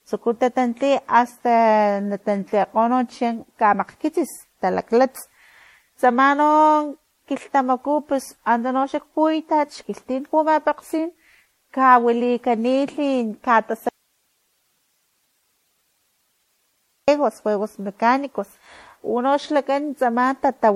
tsuku tatantli asta na tantlikgo no chi kamakgkitsis talaklats tsama no likhtamaku pus antsa no puitat xkilhtim pumapakgsin kawilikani lhi katasanikani juegos, juegos mecanicos unoxlakan tsama tatawila,